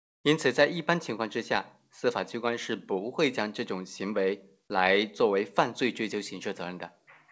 因此，在一般情况之下，司法机关是不会将这种行为来作为犯罪追究刑事责任的。